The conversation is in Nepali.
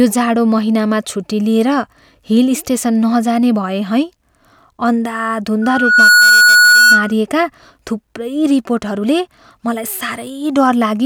यो जाडो महिनामा छुट्टी लिएर हिल स्टेसन नजाने भएँ है। अन्धाधुन्ध रूपमा पर्यटकहरू मारिएका थुप्रै रिपोर्टहरूले मलाई साह्रै डर